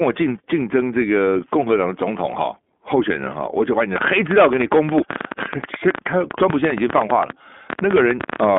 我竞竞争这个共和党的总统哈候选人哈，我就把你的黑资料给你公布。这他川普现在已经放话了，那个人啊